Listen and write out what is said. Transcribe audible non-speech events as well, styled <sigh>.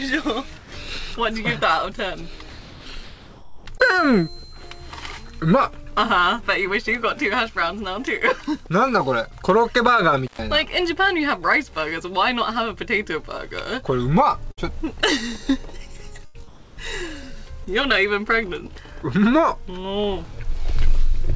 しょ What do you give that out of 10? んうまっあ huh. Bet you wish you got two hash browns now too. <laughs> なんだこれコロッケバーガーみいな。Like in Japan you have rice burgers, why not have a potato burger? これうまっちょ <laughs> You're not even pregnant. うまっ、oh.